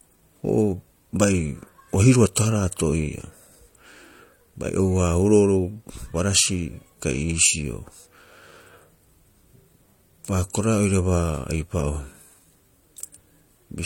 Oo bai o hiruato- haraato ii'aa, bai ou- haahuroo ro barasiri kai iisio. Paakoraea oiraba eipa'oo